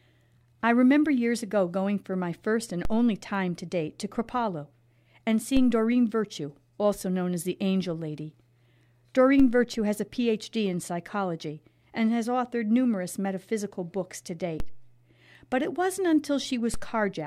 I remember years ago going for my first and only time to date to Kripalu and seeing Doreen Virtue, also known as the Angel Lady. Doreen Virtue has a PhD in psychology and has authored numerous metaphysical books to date. But it wasn't until she was carjacked